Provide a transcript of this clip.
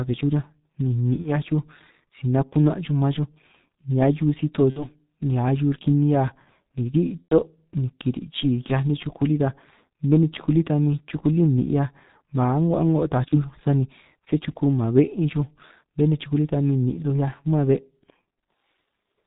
ke xuj riñanj, ni nin' 'hiaj xuj si naku'na' xuj ma'an xuj ni ahiu si-to ni ahiu riki nihia ni ri' xo' ni kiri' chii ki'hiaj nej chuku lí ta, bé nej chuku lí ta min chuku lí nin' 'hiaj ba a'ango a'ngo taaj chuj sani sé chuku man be' bin chuj, bé nej chuku lí ta min nin' toj 'hiaj mán be'.